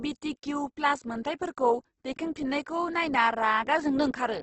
LGBTQ plus मोनथायफोरखौ दैखांफिन्नायखौ नायना रागा जोंनो ओंखारो!